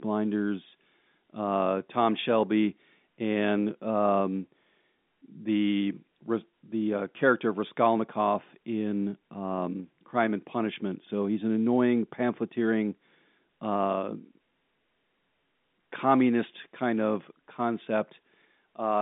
Blinders, uh, Tom Shelby, and um, the the uh, character of Raskolnikov in um, Crime and Punishment. So he's an annoying pamphleteering. Uh, communist kind of concept. Uh,